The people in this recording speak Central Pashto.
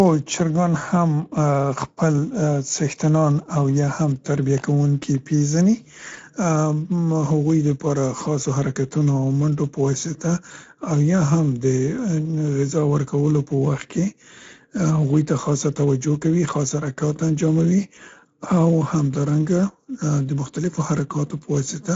هو، چرګان هم ا خپل څښتنان او یا هم تربیه کوونکي پیزني. ا ام هغوی د پاره خاصو حرکتونو او منډو په واسطه او یا هم د ی ی غذا ورکولو په وخت کې هغوی ته خاصه توجه کوي، خاص حرکات انجاموي او همدارنګه د مختلفو حرکاتو په واسطه